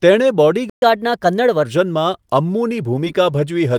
તેણે બોડીગાર્ડના કન્નડ વર્ઝનમાં અમ્મુની ભૂમિકા ભજવી